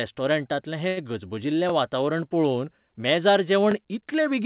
रेस्टॉरंटांतलें हें गजबजिल्लें वातावरण पळोवन मेजार जेवण इतले बेगीन